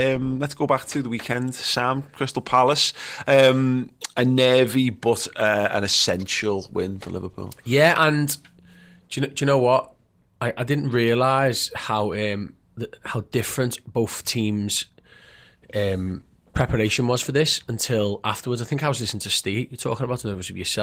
um, let's go back to the weekend. Sam, Crystal Palace, um, a nervy but uh, an essential win for Liverpool. Yeah, and do you know? Do you know what? I, I didn't realize how um, how different both teams. Um, preparation was for this until afterwards. I think I was listening to Steve. You're talking about it, whether it was yourself